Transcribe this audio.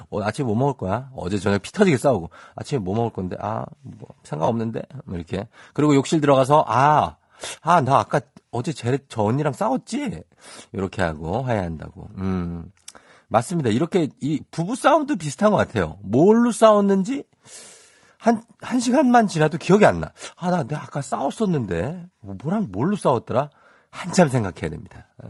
어, 아침에 뭐 먹을 거야? 어제 저녁 피 터지게 싸우고 아침에 뭐 먹을 건데 아, 뭐 생각 없는데 뭐 이렇게. 그리고 욕실 들어가서 아, 아, 나 아까 어제 제, 저 언니랑 싸웠지? 이렇게 하고 화해한다고. 음. 맞습니다. 이렇게 이 부부 싸움도 비슷한 것 같아요. 뭘로 싸웠는지 한, 한 시간만 지나도 기억이 안 나. 아, 나, 내가 아까 싸웠었는데, 뭐, 뭐랑 뭘로 싸웠더라? 한참 생각해야 됩니다. 어.